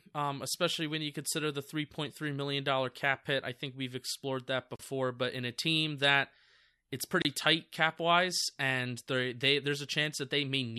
um, especially when you consider the 3.3 million dollar cap hit. I think we've explored that before, but in a team that it's pretty tight cap wise, and they there's a chance that they may